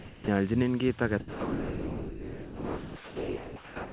Nyoljinin kit agetugul